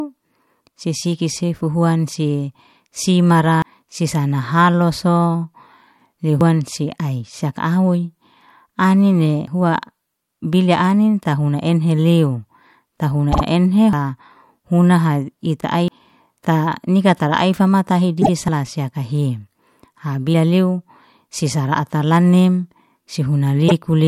si siki sefu huan si simara, si sana haloso lew huan siai, saka au oi, anin ne hua bilya anin tahuna enhe lew, tahuna enho ta huna ha ita ai, ta nika tara ai fata matahe dis sala sakahe. Habilya lew si sara ata lanim, si huna leku